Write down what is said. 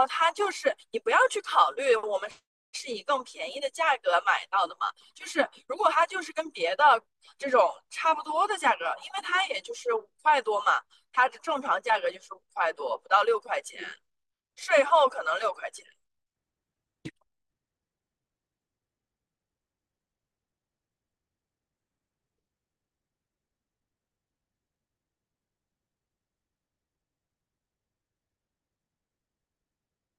它就是你不要去考虑我们是以更便宜的价格买到的嘛，就是如果它就是跟别的这种差不多的价格，因为它也就是五块多嘛，它的正常价格就是五块多，不到六块钱，税后可能六块钱。